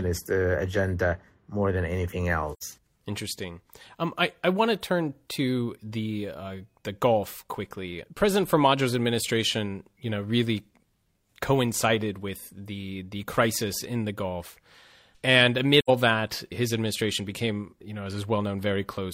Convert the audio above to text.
uh, agenda more than anything else. Interesting. Um, I, I want to turn to the uh, the Gulf quickly. President Farmajo's administration, you know, really coincided with the the crisis in the Gulf, and amid all that, his administration became, you know, as is well known, very close